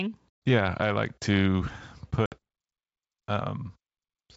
Yeah, I like to put um,